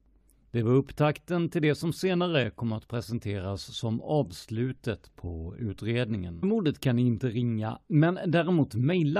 Det var upptakten till det som senare kom att presenteras som avslutet på utredningen. Palmemordet kan ni inte ringa, men däremot mejla.